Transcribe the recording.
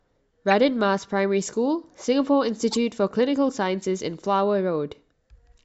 Radin Mas Primary School Singapore Institute for Clinical Sciences and Flower Road